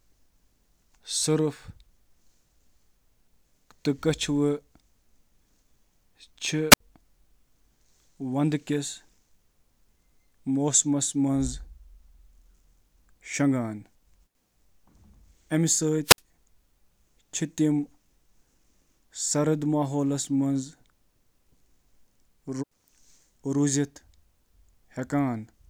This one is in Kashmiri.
سرٛنۍ نیندرِ ہُنٛد دور یُس واریاہ جانور توانٲیی بچاونہٕ خٲطرٕ گزران چھِ۔ جانور یتھ کٔنۍ زَن ریچھ، گھونگہٕ، چمگادٕر بیترِ۔